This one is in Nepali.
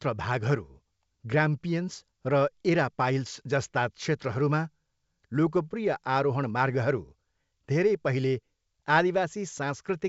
भागहरू, ग्राम्पियन्स र एरापाइल्स जस्ता क्षेत्रहरूमा लोकप्रिय आरोहण मार्गहरू धेरै पहिले आदिवासी सांस्कृतिक